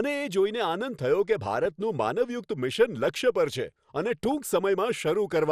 મને એ જોઈને આનંદ થયો કે ભારતનું માનવયુક્ત મિશન લક્ષ્ય પર છે અને ટૂંક સમયમાં શરૂ